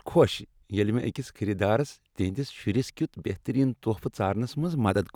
خوش ییٚلہ مےٚ أکس خریٖدارس تہنٛدس شرس کیُتھ بہترین تحفہٕ ژارنس منز مدد